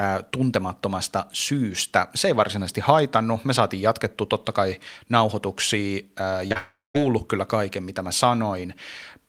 ää, tuntemattomasta syystä. Se ei varsinaisesti haitannut. Me saatiin jatkettu totta kai nauhoituksia ää, ja kuullut kyllä kaiken, mitä mä sanoin.